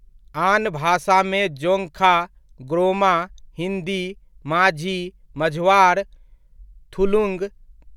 आन भाषामे जोंगखा, ग्रोमा, हिन्दी, माझी, मझवार, थुलुंग,